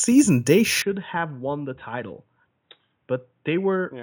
season they should have won the title, but they were yeah.